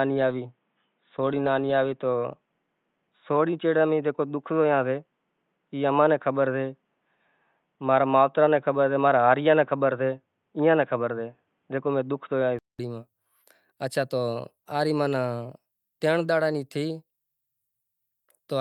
نانی آوی، سوہڑی نانی آوی تو سوہڑی چیڑے امے جیکو دکھ مانہیں آوے ای امنے خبر سے مارا ماوترا نے خبر سے مارا ہاریا نے خبر سے ائیں نے خبر سے ، جیکو امے دکھ زویا سے سوہنڑی ما اچھا تو آری مانا ترن ڈاڑا نی تھی، تو